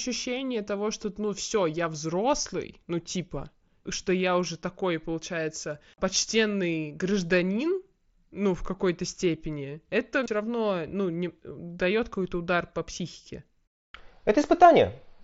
ощущение того, что, ну, все, я взрослый, ну, типа, что я уже такой, получается, почтенный гражданин, ну, в какой-то степени, это все равно, ну, не, дает какой-то удар по психике. Это испытание.